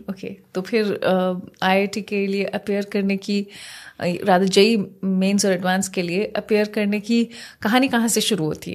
Okay हम्म। तो फिर आई के लिए अपेयर करने की राधा जई मेंस और एडवांस के लिए अपेयर करने की कहानी कहाँ से शुरू होती